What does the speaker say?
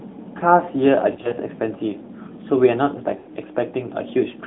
cars here are just expensive so we are not expecting a huge